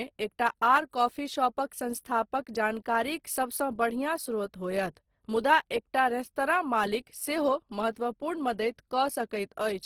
एकटा आर कॉफी शॉपक संस्थापक जानकारीक सबसँ बढियाँ स्रोत होयत, मुदा एकटा रेस्तरां मालिक सेहो महत्वपूर्ण मदति कऽ सकैत अछि।